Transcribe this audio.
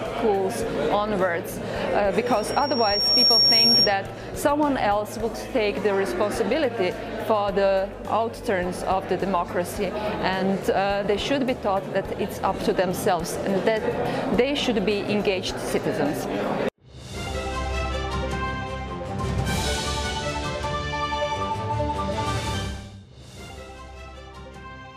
schools on inwards uh, because otherwise people think that someone else would take the responsibility for the outturns of the democracy and uh, they should be taught that it's up to themselves and that they should be engaged citizens.